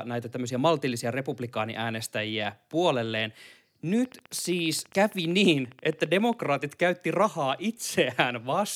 näitä tämmöisiä maltillisia republikaaniäänestäjiä puolelleen. Nyt siis kävi niin, että demokraatit käytti rahaa itseään